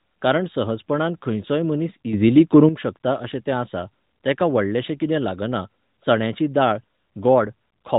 कारण सहजपणान खंयचोय मनीस इझिली करूंक शकता अशें तें आसा, तेका व्हडलेंशें कितें लागना, चण्याची दाळ, गोड,